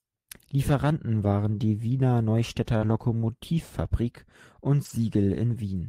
Lieferanten waren die Wiener Neustädter Lokomotivfabrik und Sigl in Wien.